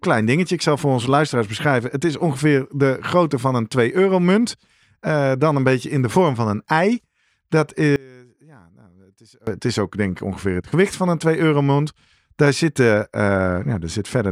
piepklein dingetje. Ik zal voor onze luisteraars beschrijven. Het is ongeveer de grootte van een 2-euro munt. Eh, dan een beetje in de vorm van een ei. Dat is, ja, nou, het, is, het is ook denk ik ongeveer het gewicht van een 2 euro munt. Daar, zitten, eh, eh, ja, daar zit verder